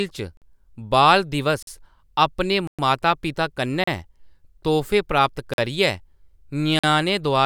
च, बाल दिवस अपने माता-पिता कन्नै तोह्‌‌फे प्राप्त करियै ञ्याणें द्वारा